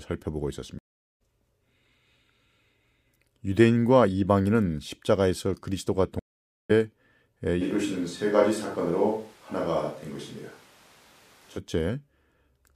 살펴보고 있었습니다. 유대인과 이방인은 십자가에서 그리스도가 동시에 이루신 세 가지 사건으로 하나가 된 것입니다. 첫째,